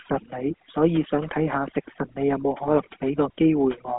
神你，所以想睇嚇食神你有冇可能畀個機會我